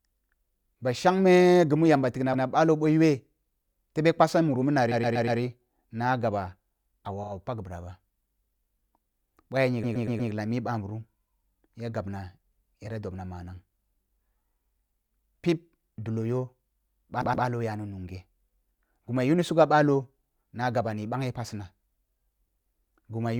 ba shangme ghi mu yamba tigne a balo boh yweh tebe kpasi muru minnari na gaba ah wawu pag ghi ɓira ɓa boh ah yinglina mi ba nburum ya gabna yara dobna manang pip dulo yoh ɓaoh yani nunghe gimu ya yuni sugah ɓaloh na gaɓa ni nbanghe pasina ghu mu’ah